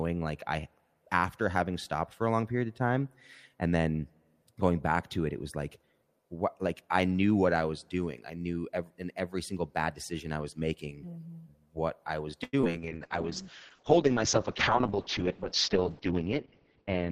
like I after having stopped for a long period of time and then going back to it it was like what like i knew what i was doing i knew ev- in every single bad decision i was making mm-hmm. what i was doing and i was mm-hmm. holding myself accountable to it but still doing it and